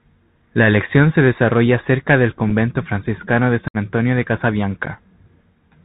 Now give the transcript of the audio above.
La elección se desarrolla cerca del convento franciscano de San Antonio de Casabianca.